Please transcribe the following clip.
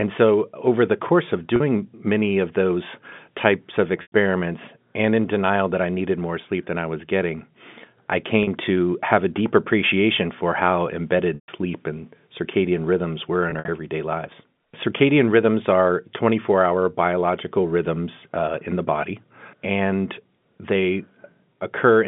And so, over the course of doing many of those types of experiments and in denial that I needed more sleep than I was getting, I came to have a deep appreciation for how embedded sleep and circadian rhythms were in our everyday lives. Circadian rhythms are 24 hour biological rhythms uh, in the body, and they occur